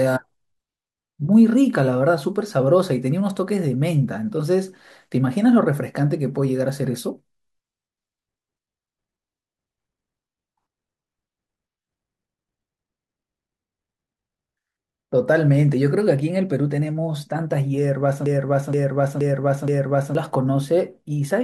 sea, Muy rica, la verdad, súper sabrosa y tenía unos toques de menta. Entonces, ¿te imaginas lo refrescante que puede llegar a ser eso? Totalmente. Yo creo que aquí en el Perú tenemos tantas hierbas, tantas las conoce. ¿Y sabes